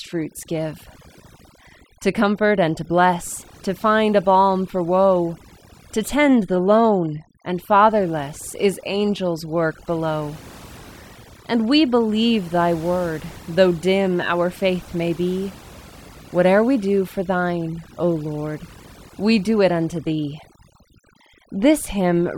fruits give. To comfort and to bless, to find a balm for woe, to tend the lone and fatherless is angels' work below. And we believe thy word, though dim our faith may be. Whate'er we do for thine, O Lord, we do it unto thee. This hymn